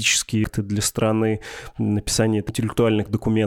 проекты для страны, написание интеллектуальных документов,